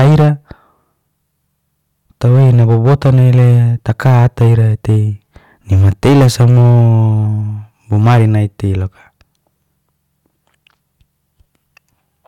ira tawei nabobotan ile taka ata ira tei nimatelas mo bomai naiteloka.